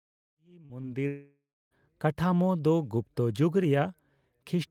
ᱢᱚᱦᱟᱵᱚᱫᱷᱤ ᱢᱚᱱᱫᱤᱞ ᱠᱟᱴᱷᱟᱢᱳ ᱫᱚ ᱜᱩᱯᱛᱚ ᱡᱩᱜᱽ ᱨᱮᱭᱟᱜ,